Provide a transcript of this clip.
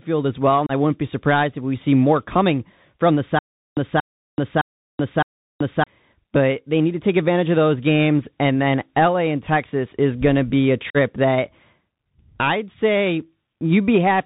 field as well. And I wouldn't be surprised if we see more coming from the South But they need to take advantage of those games. And then LA and Texas is going to be a trip that I'd say you'd be happy